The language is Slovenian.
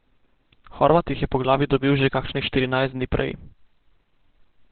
Horvat jih je po glavi dobil že kakšnih štirinajst dni prej.